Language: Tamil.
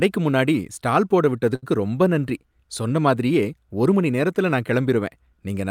கடைக்கு முன்னாடி ஸ்டால் போட விட்டதுக்கு ரொம்ப நன்றி. சொன்ன மாதிரியே ஒரு மணி நேரத்துல நான் கிளம்பிருவேன், நீங்க